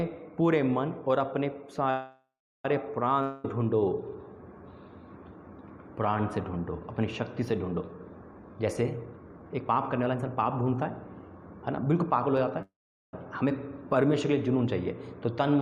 पूरे मन और अपने सारे प्राण ढूंढो प्राण से ढूंढो अपनी शक्ति से ढूंढो जैसे एक पाप करने वाला इंसान पाप ढूंढता है है ना बिल्कुल पागल हो जाता है हमें परमेश्वर के लिए जुनून चाहिए तो तन